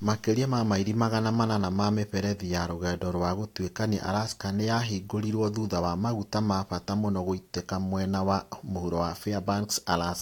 Makĩria ma maili magana manana ma mĩberethi ya rũgendo rwa gũtuĩkania Alaska nĩ yahingirũo thutha wa maguta ma bata mũno gũitĩka mwena wa mũhuro wa Fairbanks, Alaska.